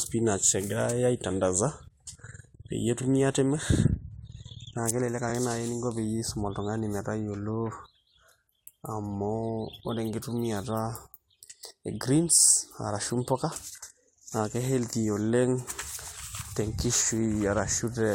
spinach egirai aitandasa, peyie etumi atimir. Na kelelek ake nai eninko peyie isum oltung'ani metayiolo amu ore enkitumiata e greens ,ashu mpuka, na ke healthy oleng' tenkishui arashu